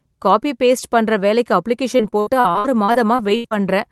copy paste பண்ற வேலைக்கு application போட்டு ஆறுமாதமா வெயிட் பண்றேன்,